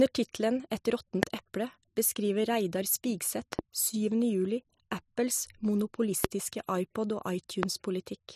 tittelen "Et råttent eple" beskriver Reidar Spigseth 7. juli Apples monopolistiske iPod- og iTunes-politikk.